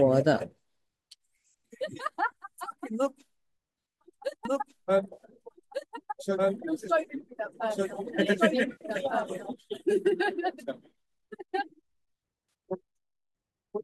佛的。